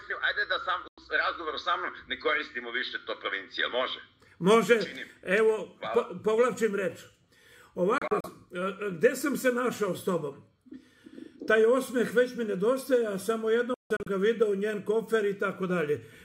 ajde da sam, razgovor sa mnom ne koristimo više to provincija, može? Može, Činim. evo, po, povlačim reč. Ovako, Hvala. E, gde sam se našao s tobom? taj osmeh već mi nedostaje, a samo jednom sam ga video u njen kofer i tako dalje.